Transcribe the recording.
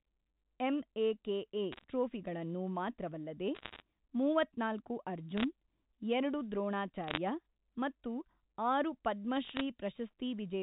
M A K A ಟ್ರೋಫಿಗಳನ್ನು ಮಾತ್ರವಲ್ಲದೆ, ಮೂವತ್ತ್ನಾಲ್ಕು ಅರ್ಜುನ್, ಎರಡು ದ್ರೋಣಾಚಾರ್ಯ ಮತ್ತು ಆರು ಪದ್ಮಶ್ರೀ ಪ್ರಶಸ್ತಿ